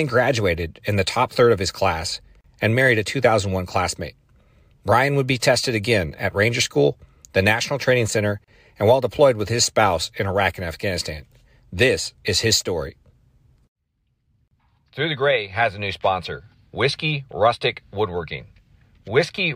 graduated in the top third of his class and married a 2001 classmate. Brian would be tested again at Ranger School, the National Training Center, and while deployed with his spouse in Iraq and Afghanistan. This is his story. Through the Gray has a new sponsor, Whiskey Rustic Woodworking. Whiskey